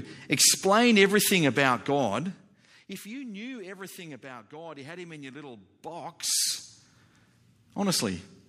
explain everything about God, if you knew everything about God, you had Him in your little box, honestly,